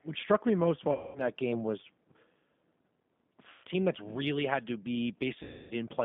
What struck me most that game was for team that's really had to be basically in